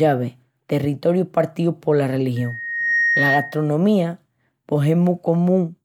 ya ves, territorius partíus pola religión. La gastronomía pos es mu comu